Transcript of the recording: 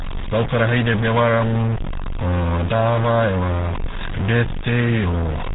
gaukara haidia bevaramu, o dava eva, birthday o,